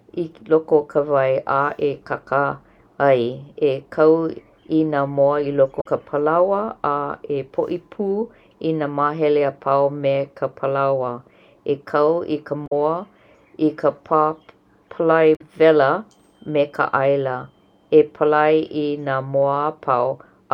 i loko o ka wai a e kaka ai E kau i nā moa i loko ka palaoa a e poʻipūi nā mahele apau me ka palaoa E kau i ka moa i ka pā palai wela me ka ʻaila. E palai i nā moa ʻapau